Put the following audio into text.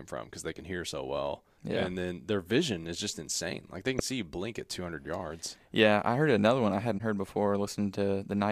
from because they can hear so well. Yeah. And then their vision is just insane. Like they can see you blink at 200 yards. Yeah, I heard another one I hadn't heard before. Listening to the Knight